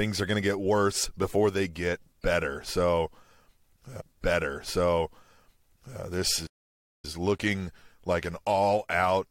things are going to get worse before they get better. So, uh, this is looking like an all out